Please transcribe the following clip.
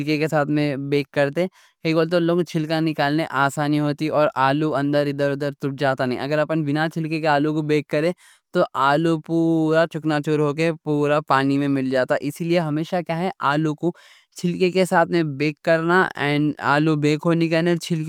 چھلکے کے ساتھ میں بیک کرتے ہیں۔ ایک بات تو، لوگاں کو چھلکا نکالنے آسانی ہوتی، اور آلو اندر اندر تب جاتا نہیں۔ اگر اپن بینہ چھلکے کے آلو کو بیک کریں تو آلو پورا چکنا چور ہو کے پورا پانی میں مل جاتا۔ اس لئے ہمیشہ کیا ہے، آلو کو چھلکے کے ساتھ میں بیک کرنا، اور آلو بیک ہونے کے لئے چھلکے